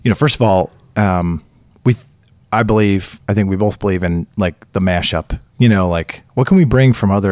you know, first of all, um, we, I believe, I think we both believe in like the mashup, you know, like what can we bring from